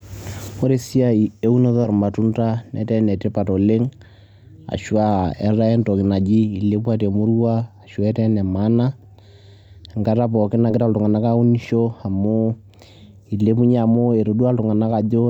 Ore esiai eunoto oormatunda netaa ene tipat oleng' ashu aa etaa entoki naji ilepua te murua ashu etaa ene maana enkata poookin nagira iltung'anak aunisho amu ilepunye amu etodua iltung'anak ajo